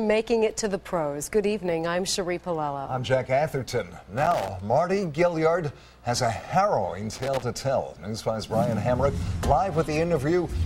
making it to the pros. Good evening. I'm Sheree Paolello. I'm Jack Atherton. Now, Mardy Gilyard has a harrowing tale to tell. News Brian Hamrick live with the interview